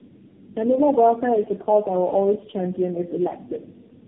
animal welfare is a cause I will always champion if elected